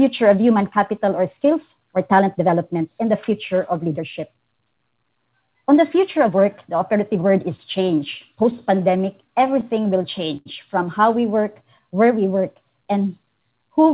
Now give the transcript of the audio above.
future of human capital or skills, or talent development and the future of leadership. On the future of work, the operative word is change. Post pandemic, everything will change from how we work, where we work, and who